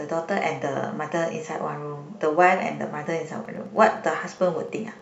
daughter and the mother inside one room the wife and the mother inside one room what the husband will think uh